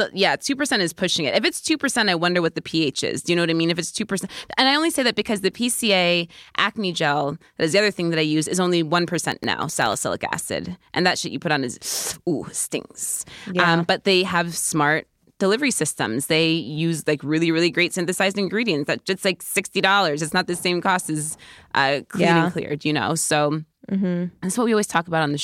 yeah, two percent is pushing it. If it's two percent, I wonder what the pH is. Do you know what I mean? If it's two percent, and I only say that because the PCA acne gel, that is the other thing that I use, is only one percent now salicylic acid, and that shit you put on is ooh stings. Yeah. Um, but they have smart delivery systems. They use like really, really great synthesized ingredients that just like $60. It's not the same cost as uh, clean yeah. and cleared, you know? So mm-hmm. that's what we always talk about on the